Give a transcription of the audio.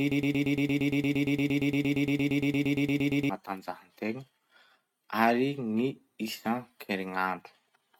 minitra fagnatanjahategna? Ary gny isan-kerinandro?